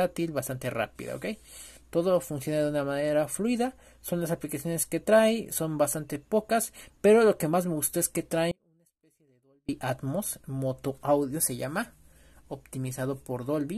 versátil, bastante rápida, ¿ok? Todo funciona de una manera fluida, son las aplicaciones que trae, son bastante pocas, pero lo que más me gusta es que trae Atmos, Moto Audio se llama, optimizado por Dolby,